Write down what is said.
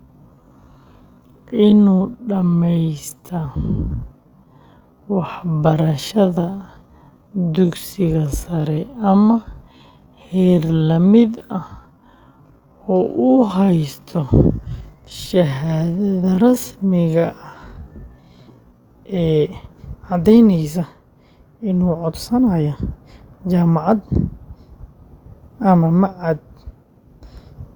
inuu dhameystay waxbarashada dugsiga sare ama heer la mid ah oo uu haysto shahaadada rasmiga ah ee caddeyneysa, inuu codsanayo jaamacad ama machad